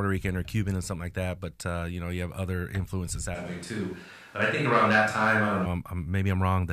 Rican or Cuban and something like that. But uh, you know, you have other influences that way too. But I think around that time, I don't know. I'm, I'm, maybe I'm wrong. The